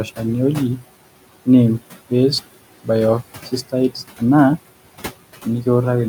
shani oji neem based biosesticides enaa enikiutakini